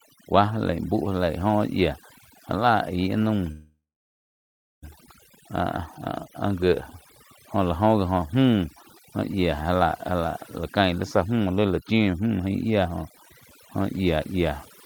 cúa já lei buh já leig óh yiáh já lá aig áh naum áh-áh gié jo lá óh gi oh múh yia já láh la cain li zá múh lí chiú múh ain yia joh-joh yia-yia